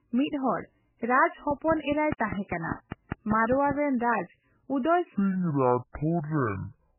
ᱢᱤᱫ ᱦᱚᱲ ᱨᱟᱡᱽ ᱦᱚᱯᱚᱱ ᱮᱨᱟᱭ ᱛᱟᱦᱮᱸ ᱠᱟᱱᱟ, ᱢᱟᱲᱳᱣᱟᱨ ᱨᱮᱱ ᱨᱟᱡᱽ ᱩᱫᱚᱭ ᱥᱤᱝᱦᱚ ᱨᱟᱴᱷᱳᱨ ᱨᱮᱱ